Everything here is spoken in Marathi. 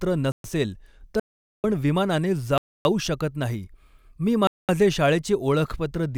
नसेल तर आपण विमानाने जाऊ शकत नाही मी माझे शाळेचे ऒळखपत्र